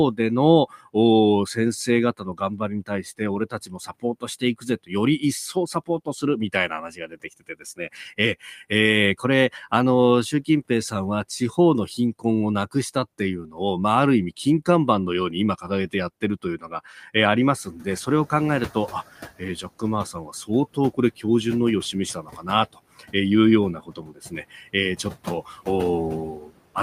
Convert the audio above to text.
での先生方の頑張りに対して俺たちもサポートしていくぜと、より一層サポートするみたいな話が出てきててですね、えー、えー、これ、あの、習近平さんは地方の貧困をなくしたっていうのを、まあ、ある意味金看板のように今掲げてやってるというのが、えー、ありますんで、それを考えると、あ、えー、ジャック・マーさんは相当これ標準の意を示したのかな、というようなこともですね、えー、ちょっと、お